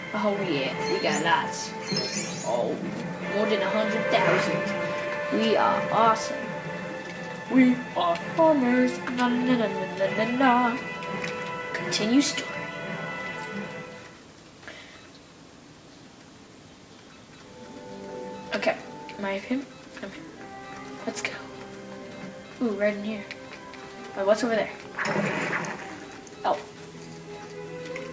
Oh yeah, we got lots. Oh, more than a hundred thousand. We are awesome. We are farmers. Na na na na na na. na. Continue story. Okay, am I him? I'm him. Let's go. Ooh, right in here. Wait, what's over there? Oh.